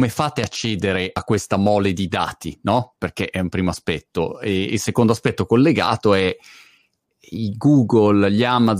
fate accedere a questa mole di dati, no? Perché è un primo aspetto. E il secondo aspetto collegato è i Google, gli